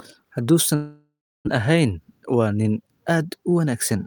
Hadduusan ahayn waa nin aad u wanaagsan.